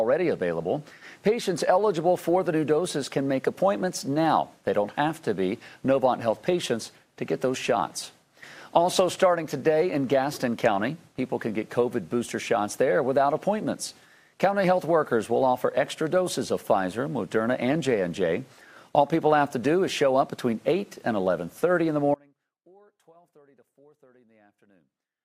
already available. Patients eligible for the new doses can make appointments now. They don't have to be Novant Health patients to get those shots. Also starting today in Gaston County, people can get COVID booster shots there without appointments. County health workers will offer extra doses of Pfizer, Moderna, and J&J all people have to do is show up between 8 and 11:30 in the morning